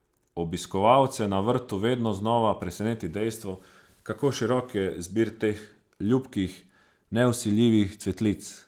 Obiskovalce na vrtu vedno znova preseneti dejstvo, kako širok je zbir teh ljubkih, nevsiljivih cvetlic.